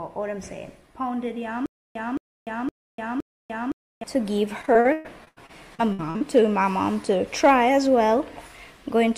or all I'm saying, pounded yam, to give her my mom to my mom to try as well. I'm going